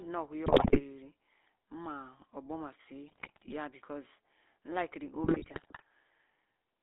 no huya owa berere nmogbor masi ya because n ware o mejer